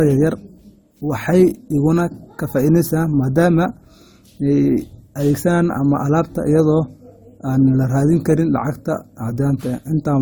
yaryar waxay iyaguna ka faa’iidaystaan maadaama macaamiisha ay si fudud ugu bixin karaan adeegyada ama alaabta iyada oo aan la raadin karin lacag caddaan ah. Intaa